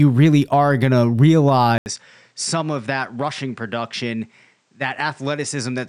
you really are going to realize some of that rushing production, that athleticism that's